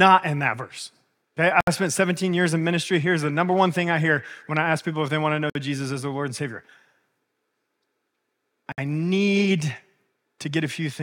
not in that verse. Okay? I spent 17 years in ministry. Here's the number one thing I hear when I ask people if they want to know Jesus as their Lord and Savior I need to get a few